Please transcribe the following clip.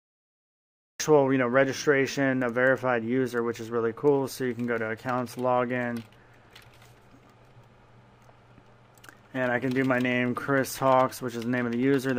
actual you know registration a verified user which is really cool so you can go to accounts login and I can do my name Chris Hawkes which is the name of the user that